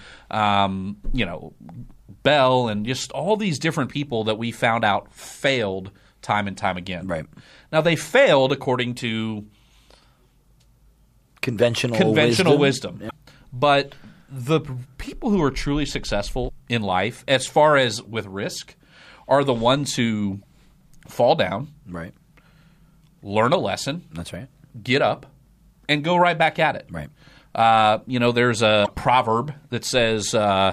um, you know Bell and just all these different people that we found out failed time and time again. Right. Now they failed according to conventional conventional wisdom. wisdom. Yeah. But the people who are truly successful in life, as far as with risk, are the ones who fall down, right? Learn a lesson. That's right. Get up, and go right back at it. Right. Uh, you know, there's a, proverb that says uh,